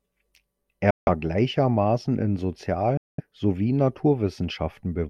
Er war gleichermaßen in Sozial- sowie Naturwissenschaften